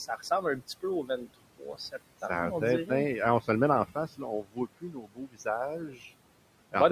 ça ressemble un petit peu au 23 septembre, on, dirait. Hein. Ah, on se le met en face, on ne voit plus nos beaux visages. Alors,